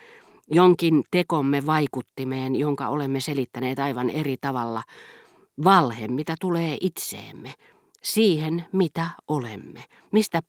jonkin tekomme vaikuttimeen, jonka olemme selittäneet aivan eri tavalla, valhe, mitä tulee itseemme, siihen, mitä olemme, mistä